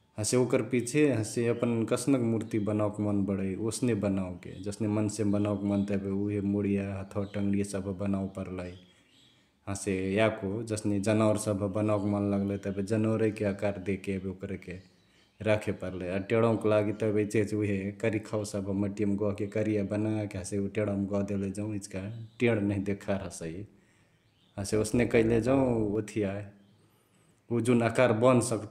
हसे ओकर पिछे हसे यापन कसनक मुर्ती बनओके मन बडै ओसने बनओके जसने मन्से बनओके मन त उहे मुडिया, हथवा टङ्डिया सभ बनवे परलई । हसे यको जसने जनावर सभ बनओके मन लग्लई त एबे जनवरैक आकर देके एबे ओकरेके राखे परलई । अ टेंणवा क लागी त एबे इचिहिच उहे कारीखावा सभ मटिया गहके कारीया बनाके हसे उ टेंणवामा गहदेले जौं इचिका टेंण नहिया देखार हसई । हसे ओसने कैले जौं ओथिया उ जुन आकर बन सक्तई